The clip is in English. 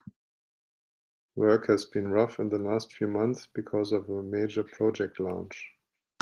Work has been rough in the last few months because of a major project launch.